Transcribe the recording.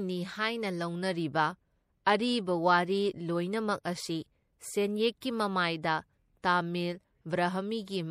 ꯍꯥꯏꯅ ꯂꯧꯅꯔꯤꯕ ꯑꯔꯤꯕ ꯋꯥꯔꯤ ꯂꯣꯏꯅꯃꯛ ꯑꯁꯤ ꯁꯦꯟꯌꯦꯛꯀꯤ ꯃꯃꯥꯏꯗ ꯇꯥꯃꯤꯜ ꯕ꯭ꯔꯥꯍꯃꯤꯒꯤ